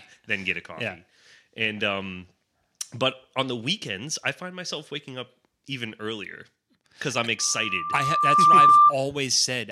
then get a coffee. Yeah. And um, but on the weekends, I find myself waking up even earlier because I'm excited. I ha- that's what I've always said.